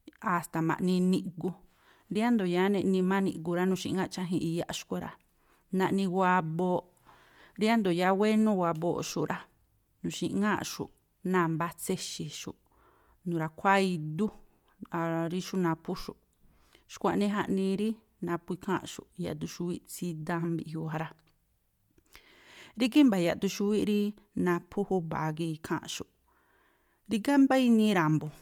a̱sta̱ ma̱ꞌni niꞌgu. Ríándo̱ yáá neꞌni má niꞌgu rá, nu̱xi̱ꞌŋáꞌ cháji̱nꞌ iyaꞌ xkui̱ rá, naꞌni wabooꞌ. Riándo̱ yáá wénú wabooꞌxu̱ꞌ rá, nu̱xi̱ŋáa̱ꞌxu̱ꞌ náa̱ mbá tséxi̱xu̱ꞌ, nu̱ra̱khuáá idú rí xú naphúxu̱ꞌ. Xkua̱ꞌnii jaꞌnii rí naphú ikháa̱nꞌxu̱. "Yaꞌduun xúwíꞌ tsídáa̱n" mbiꞌjiuu ja rá. rígá i̱mba̱ yaꞌdu xúwíꞌ rí naphú júba̱a gii̱ ikháa̱nꞌxu̱ꞌ. Rígá mbá inii ra̱mbu̱